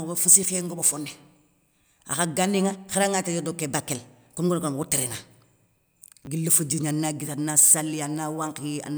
mokhobé o féssékhiyé ngobo foné, akha ganinŋa khara ngana gnitél yér do ké bakél komi ngara konŋa da mokhobé o téréna, guili fadjiri ana guiri, ana guiri ana sali ana wankhi, ana